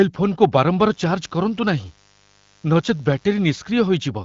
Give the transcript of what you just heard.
ଫୋନକୁ ବାରମ୍ବାର ଚାର୍ଜ କରନ୍ତୁ ନାହିଁ, ନଚେତ୍ ବ୍ୟାଟେରୀ ନିଷ୍କ୍ରିୟ ହୋଇଯିବ।